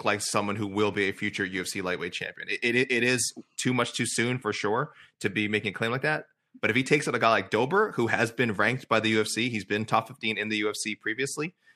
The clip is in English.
like someone who will be a future UFC lightweight champion. It, it, it is too much too soon for sure to be making a claim like that. But if he takes out a guy like Dober, who has been ranked by the UFC, he's been top 15 in the UFC previously.